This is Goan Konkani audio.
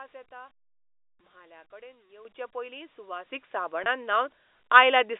वास येता. म्हाल्याकडेन येवचे पयलीं सुवासीक साबणान न्हावन आयला